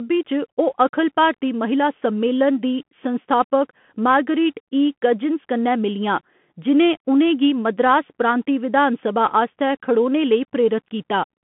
छब्बी च, ओह्‌‌ अखिल भारती महिला सम्मेलन, दी संस्थापक मार्गरेट ई. कजिन्स कन्नै मिलियां, जि'नें उ'नें गी मद्रास प्रांती विधान सभा आस्तै खड़ोने लेई प्रेरत कीता।